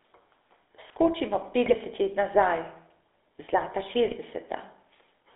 Skočimo petdeset let nazaj, v zlata šestdeseta.